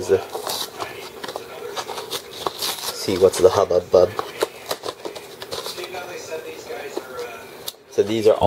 see what's the hubbub bub. So these are